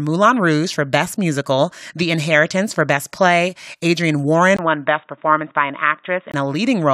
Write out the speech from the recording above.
Moulin Rouge for Best Musical, The Inheritance for Best Play, Adrienne Warren won Best Performance by an Actress in a Leading